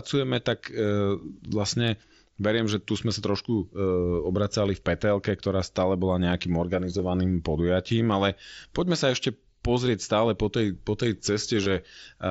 dopracujeme, tak e, vlastne veriem, že tu sme sa trošku e, obracali v petelke, ktorá stále bola nejakým organizovaným podujatím, ale poďme sa ešte pozrieť stále po tej, po tej ceste, že e,